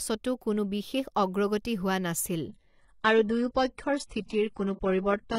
পাছতো কোনো বিশেষ অগ্ৰগতি হোৱা নাছিল আৰু দুয়োপক্ষৰ স্থিতিৰ কোনো পৰিৱৰ্তন